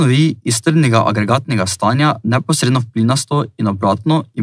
snovi iz trdnega agregatnega stanja neposredno v plinasto in obratno